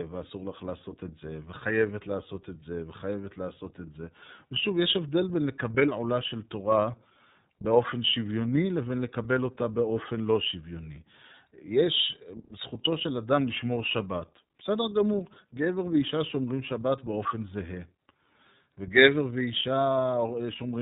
ואסור לך לעשות את זה, וחייבת לעשות את זה, וחייבת לעשות את זה. ושוב, יש הבדל בין לקבל עולה של תורה באופן שוויוני, לבין לקבל אותה באופן לא שוויוני. יש, אה, זכותו של אדם לשמור שבת. בסדר גמור, גבר ואישה שומרים שבת באופן זהה. וגבר ואישה שומרים